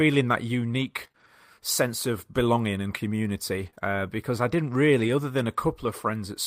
feeling that unique sense of belonging and community uh, because I didn't really, other than a couple of friends at